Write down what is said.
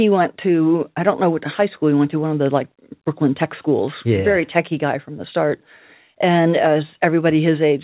went to I don't know what high school he went to, one of the like Brooklyn tech schools. Yeah. Very techie guy from the start and as everybody his age